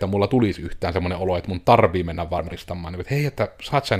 mulla tulisi yhtään semmoinen olo, että mun tarvii mennä varmistamaan, niin kuin, että hei, että saat sä